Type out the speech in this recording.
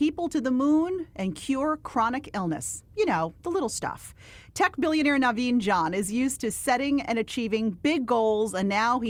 people to the moon and cure chronic illness. You know, the little stuff. Tech billionaire Naveen Jain is used to setting and achieving big goals, and now he